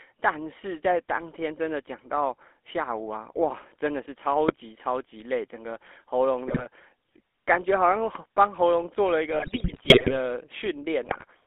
但是在当天真的讲到下午啊，哇，真的是超级超级累，整个喉咙的感觉好像帮喉咙做了一个力竭的训练呐。